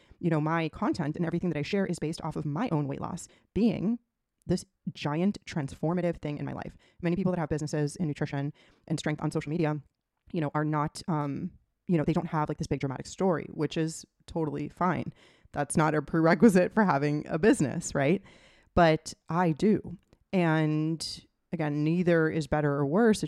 you know, my content and everything that I share is based off of my own weight loss being this giant transformative thing in my life. Many people that have businesses in nutrition and strength on social media, you know, are not, um, you know, they don't have like this big dramatic story, which is totally fine. That's not a prerequisite for having a business, right? But I do. And again, neither is better or worse. It